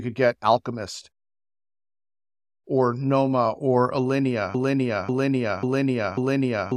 could get Alchemist or Noma or Alinea